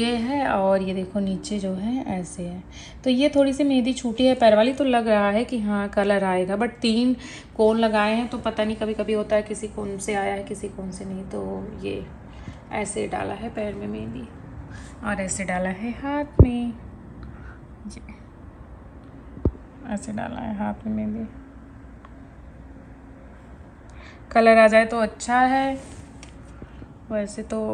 ये है और ये देखो नीचे जो है ऐसे है तो ये थोड़ी सी मेहंदी छूटी है पैर वाली तो लग रहा है कि हाँ कलर आएगा बट तीन कोन लगाए हैं तो पता नहीं कभी कभी होता है किसी कोन से आया है किसी कोन से नहीं तो ये ऐसे डाला है पैर में मेहंदी और ऐसे डाला है हाथ में जी ऐसे डाला है हाथ में मेहंदी कलर आ जाए तो अच्छा है वैसे तो